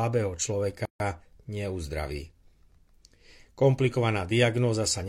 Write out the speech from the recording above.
slabého človeka neuzdraví. Komplikovaná diagnóza sa